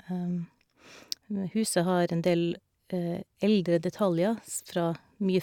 Huset har har en del eldre detaljer s fra mye